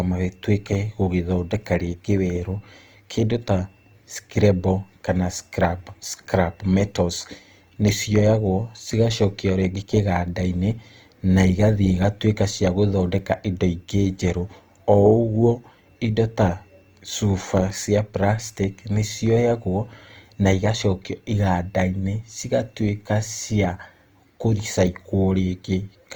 magĩtwĩke gũgĩthondeka rĩngĩ weru , kĩndũ ta screbo kana [cs[ scrabe metals, n cioyagwo cigacokio rĩngĩ kĩganda-inĩ, nĩ igathiĩ igatwĩka cia gũthondeka indo ingĩ njeru , o ũgwo indo ta cuba cia plastic nĩ cioyagwo na igacokio iganda-inĩ, cigatwĩka cia kũricyĩkwo rĩngĩ,